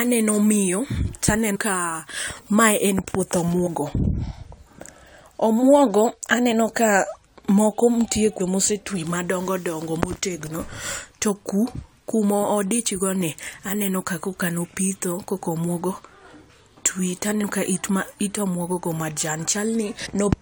aneno miyo taneno kaa mae en puoth omuogo. Omuogo enonoka moko nitie kucho mosetwi madongo dongo motegno. To ku kumodichgoni aneno ka koka nopitho koka omuogo twi to aneno ka it omuogo majan chalni